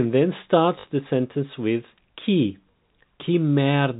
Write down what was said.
can then start the sentence with ki, ki merda,